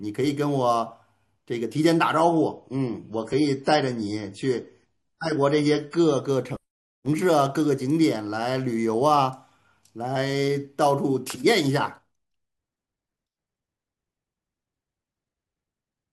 你可以跟我这个提前打招呼，嗯，我可以带着你去泰国这些各个城城市啊、各个景点来旅游啊，来到处体验一下。